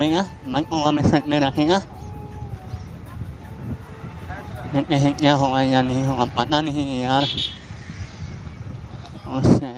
घूमेगा मैं वहाँ में सेट में रखेगा देखते से क्या होगा या नहीं होगा पता नहीं यार उससे